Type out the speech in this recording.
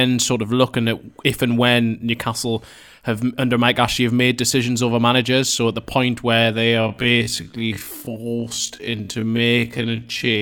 sort of looking at if and when Newcastle have under Mike Ashley have made decisions over managers. So at the point where they are basically forced into making a change